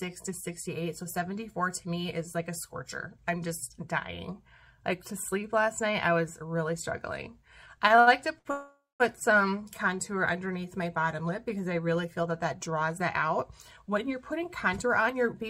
to 68. So 74 to me is like a scorcher. I'm just dying. Like to sleep last night, I was really struggling. I like to put some contour underneath my bottom lip because I really feel that that draws that out. When you're putting contour on, you're